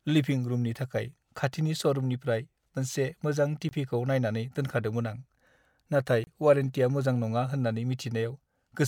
लिभिं रुमनि थाखाय खाथिनि श'रुमनिफ्राय मोनसे मोजां टि.भि.खौ नायनानै दोनखादोंमोन आं, नाथाय वारेन्टिया मोजां नङा होन्नानै मिथिनायाव